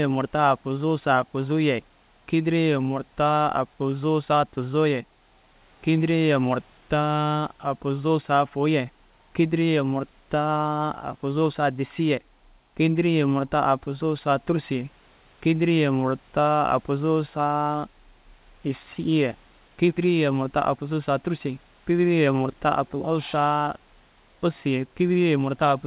ye murta aguzuu saa aguzuu ye, kîdirii ye murta aguzuu saa tuzoo ye, kîdirii ye murta aguzuu saa fôu ye, kîdirii ye murta aguzuu saa disii ye, kîdiri ye murta aguzuu saa tûrusu ye, kîdiri ye murta aguzuu saa yîsii ye, kîdiri ye murta aguzuu saa tûrusu ye, kîdiri ye murta aguzuu saa ussu ye, kîdiri ye murta aguzuu